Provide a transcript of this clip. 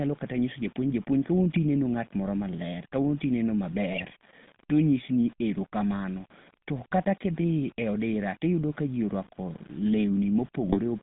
inyalo kata nyiso japuonj ni "japuonj kawuono to ineno ng'at moro maler, kawuono to ineno maber" to onyisi ni "erokamano." To kata kidhi e odira tiyudo ka ji orwako lewni mopogore